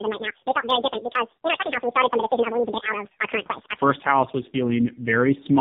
in right now, they felt very different because in our second house, we started from the decision of we need to get out of our current place. Our first house was feeling very